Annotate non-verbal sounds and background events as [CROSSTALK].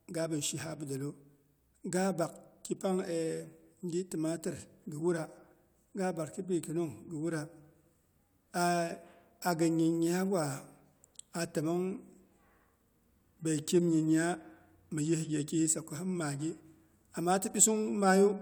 gabi shiha bidelu, gabak kipang [HESITATION] gi timatir gɨ wuda, ga bak gɨ birkino gɨ wura [HESITATION] a gɨn nyagwa, a təmong mye kɨim nyinya mi yɨi gheki yisa ko hin maggi. Ama ti bisung magu,